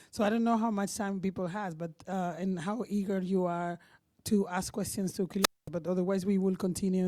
So I don't know how much time people has, but uh, and how eager you are to ask questions to Kiluanji. But otherwise, we will continue